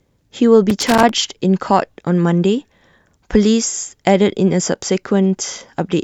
he will be charged in court on Monday Police added in A subsequent update